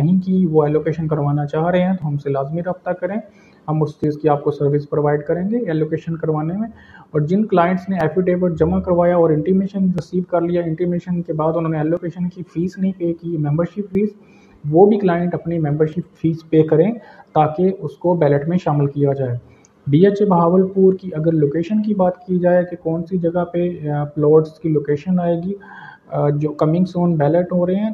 नहीं की वो एलोकेशन करवाना चाह रहे हैं तो हमसे लाजमी रब्ता करें हम उस चीज़ की आपको सर्विस प्रोवाइड करेंगे एलोकेशन करवाने में और जिन क्लाइंट्स ने एफिडेविट जमा करवाया और इंटीमेशन रिसीव कर लिया इंटीमेशन के बाद उन्होंने एलोकेशन की फ़ीस नहीं पे की मेंबरशिप फ़ीस वो भी क्लाइंट अपनी मेंबरशिप फ़ीस पे करें ताकि उसको बैलेट में शामिल किया जाए डी एच बहावलपुर की अगर लोकेशन की बात की जाए कि कौन सी जगह पे प्लॉट्स की लोकेशन आएगी जो कमिंग सोन बैलेट हो रहे हैं